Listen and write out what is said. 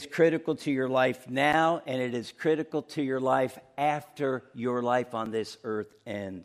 critical to your life now, and it is critical to your life after your life on this earth ends.